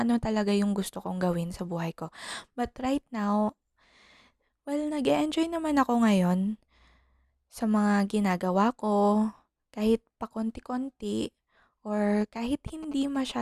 ano talaga yung gusto kong gawin sa buhay ko. But right now, well, nag enjoy naman ako ngayon sa mga ginagawa ko, kahit pakonti-konti, or kahit hindi masyadong